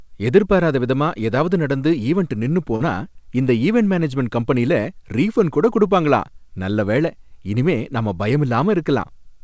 எதிர்பாராத விதமா ஏதாவது நடந்து ஈவண்ட் நின்னு போனா இந்த ஈவண்ட் மேனேஜ்மெண்ட் கம்பெனியில ரீஃபண்ட் கூட கொடுப்பாங்கலாம், நல்ல வேளை, இனிமே நாம பயமில்லாம இருக்கலாம்.